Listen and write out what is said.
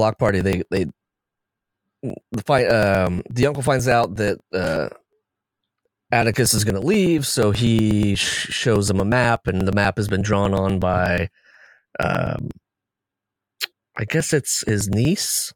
block party they they the fight um the uncle finds out that uh Atticus is going to leave, so he sh- shows him a map, and the map has been drawn on by, um, I guess it's his niece.